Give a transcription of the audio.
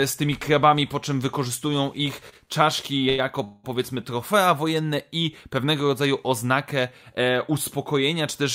z tymi krabami, po czym wykorzystują ich czaszki jako powiedzmy trofea wojenne i pewnego rodzaju oznakę e, uspokojenia, czy też.